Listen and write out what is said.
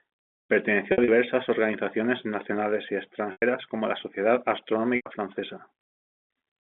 Perteneció a diversas organizaciones nacionales y extranjeras como la Sociedad astronómica francesa.